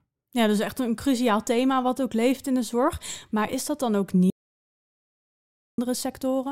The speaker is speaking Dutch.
Ja, dat is echt een cruciaal thema wat ook leeft in de zorg. Maar is dat dan ook nieuw andere sectoren?